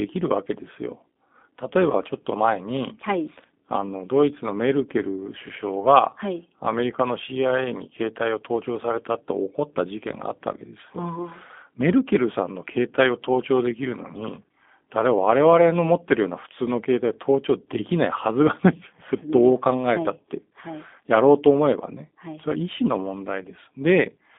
きるわけですよ。例えばちょっと前に、はい、あの、ドイツのメルケル首相が、はい、アメリカの CIA に携帯を盗聴されたって怒った事件があったわけですよ。メルケルさんの携帯を盗聴できるのに、誰我々の持ってるような普通の携帯盗聴できないはずがないです、ね、どう考えたって、はいはい、やろうと思えばね、それは意思の問題です。で、